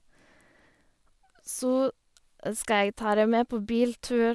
Så skal jeg ta dem med på biltur.